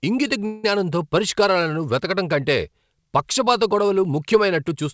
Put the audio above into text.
ఇంగిత జ్ఞానంతో పరిష్కారాలను వెతకటం కంటే పక్షపాత గొడవలు ముఖ్యమన్నట్టు